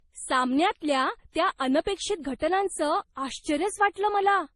सामन्यातल्या त्या अनपेक्षित घटनांचं आश्चर्यच वाटलं मला.